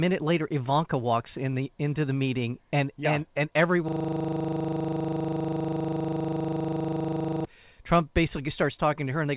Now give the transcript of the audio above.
minute later, Ivanka walks in the into the meeting, and yeah. and and everyone Trump basically starts talking to her, and they